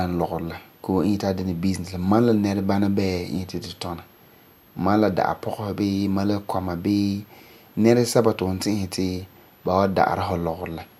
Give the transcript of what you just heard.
Nɛresɛba ti fu ti'isa ti ba was daara fu lɔgerɔ la,